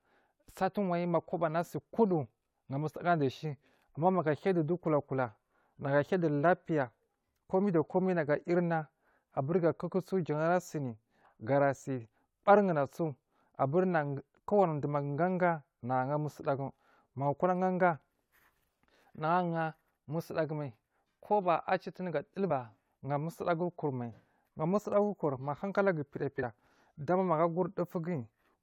sa tuwayi makubana asikudowo hamusudaguna dashi maga ahiyadowo duwo kula kula maga ahiya dowo lapiya komai do komai abur ga kukusu jan arasi garasi barin unaso abu rnagu kowani dowo magu ganga anagu aha musudagu magu kora ganga nagu aha musudagu mai koba a ttiri ga dulba ha musu dagu mai kir mai ha musu dagu kur da ma ma hakalagu pida pida dama magu a kuri dufu guyi